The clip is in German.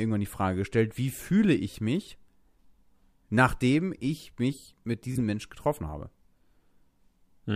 irgendwann die Frage gestellt, wie fühle ich mich, nachdem ich mich mit diesem Mensch getroffen habe?